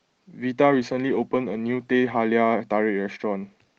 Vita recently opened a new Teh Halia Tarik restaurant